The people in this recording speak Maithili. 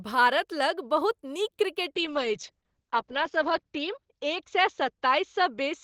भारत लग बहुत नीक क्रिकेट टीम अछि। अपनासभक टीम एक सए सत्ताइस सँ बेसी